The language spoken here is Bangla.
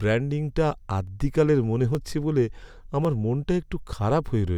ব্র্যাণ্ডিংটা আদ্যিকালের মনে হচ্ছে বলে আমার মনটা একটু খারাপ হয়ে